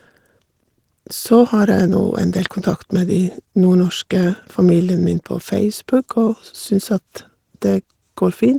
Så har jeg nå en del kontakt med de nordnorske familien min på Facebook, og s synes at det går fint.